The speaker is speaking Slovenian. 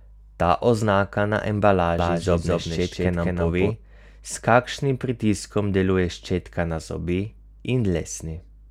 Ta oznaka na embalaži zobne ščetke nam pove, s kakšnim pritiskom deluje ščetka na zobe in dlesni.